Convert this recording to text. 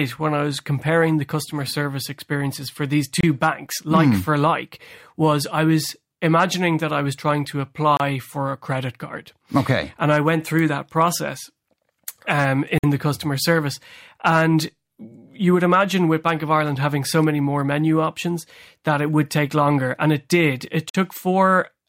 when I was comparing the customer service experiences for these two banks, hmm. like mm. for like, was I was imagining that I was trying to apply for a credit card. Okay. And I went through that process um, in the customer service. And you would imagine with Bank of Ireland having so many more menu options that it would take longer. And it did. It took four